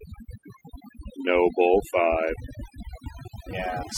Noble five. Yeah,